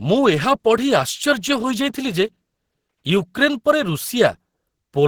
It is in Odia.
ମୁଁ ଏହା ପଢ଼ି ଆଶ୍ଚର୍ଯ୍ୟ ହୋଇଯାଇଥିଲି ଯେ ୟୁକ୍ରେନ୍ ପରେ ରୁଷିଆ